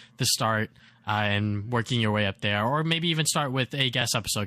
the start uh, and working your way up there, or maybe even start with a guest episode